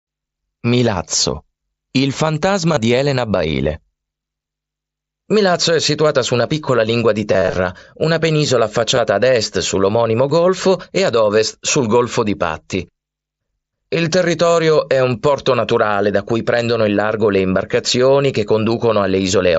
Milazzo. Il fantasma di Elena Baile. Milazzo è situata su una piccola lingua di terra, una penisola affacciata ad est sull'omonimo golfo e ad ovest sul golfo di Patti. Il territorio è un porto naturale da cui prendono il largo le imbarcazioni che conducono alle isole